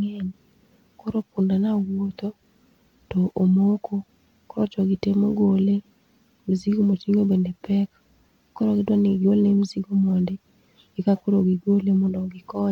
mang'eny. Koro punda ne wuotho to omoko, koro jogi temo gole, mzigo moting'o bende pek koro gidwani ogol ne mzigo mondi e ka koro gigole mondo gikonye